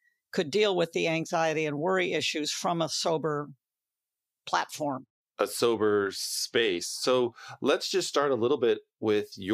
could deal with the anxiety and worry issues from a sober platform. A sober space. So let's just start a little bit with your